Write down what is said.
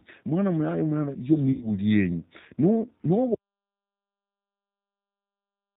yi mwivuri wenyu. ni uvora